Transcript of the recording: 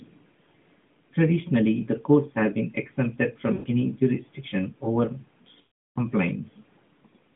Traditionally, the courts have been exempted from any jurisdiction over student complaints.